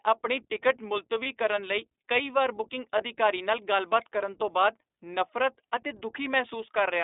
ਆਪਣੀ ਟਿਕਟ ਮੁਲਤਵੀ ਕਰਨ ਲਈ ਕਈ ਵਾਰ ਬੁਕਿੰਗ ਅਧਿਕਾਰੀ ਨਾਲ ਗੱਲਬਾਤ ਕਰਨ ਤੋਂ ਬਾਅਦ ਨਫ਼ਰਤ ਅਤੇ ਦੁੱਖੀ ਮਹਿਸੂਸ ਕਰ ਰਿਹਾ